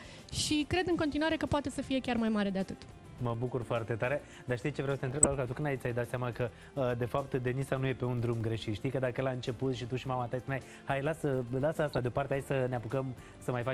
și cred în continuare că poate să fie chiar mai mare de atât. Mă bucur foarte tare, dar știi ce vreau să te întreb, Laura? Tu când ai ți-ai dat seama că, uh, de fapt, Denisa nu e pe un drum greșit? Știi că dacă la început și tu și mama ta spuneai, hai, lasă, lasă asta deoparte, hai să ne apucăm să mai